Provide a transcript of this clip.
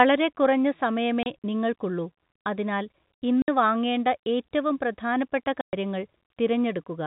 വളരെ കുറഞ്ഞ സമയമേ നിങ്ങൾക്കുള്ളൂ, അതിനാൽ ഇന്ന് വാങ്ങേണ്ട ഏറ്റവും പ്രധാനപ്പെട്ട കാര്യങ്ങൾ തിരഞ്ഞെടുക്കുക.